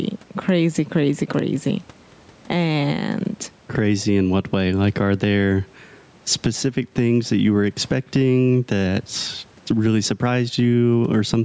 crazy, crazy, crazy. And crazy in what way? Like, are there specific things that you were expecting that really surprised you or something